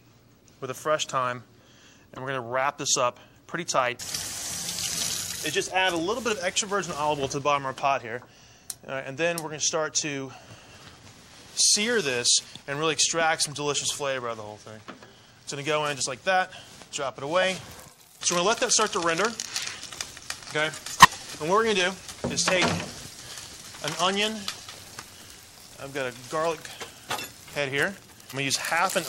with a fresh thyme and we're gonna wrap this up pretty tight. It just add a little bit of extra virgin olive oil to the bottom of our pot here. Uh, and then we're gonna start to sear this and really extract some delicious flavor out of the whole thing. It's gonna go in just like that, drop it away. So we're gonna let that start to render, okay? And what we're gonna do is take an onion, I've got a garlic head here. I'm gonna use half an